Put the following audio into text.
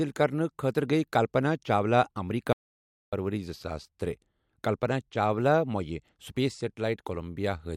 کرنہٕ خٲطرٕ گے کلپنہ چاولہ امریٖکہ فبروری زٕ ساس ترٛے کلپنہ چاولہ گوٚو سپیس سٹیلایٹ کُلمبیا